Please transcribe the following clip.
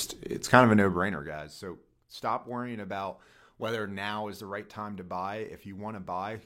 it's kind of a no brainer, guys. So stop worrying about whether now is the right time to buy. If you want to buy,